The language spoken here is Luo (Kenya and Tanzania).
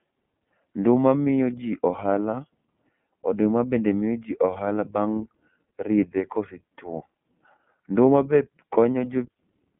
nduma miyo jii ohala, oduma bende miyo jii ohala bang' ridhe kosetwo. Nduma be konyo jo